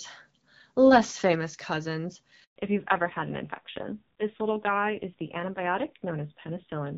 less famous cousins if you've ever had an infection. This little guy is the antibiotic known as penicillin,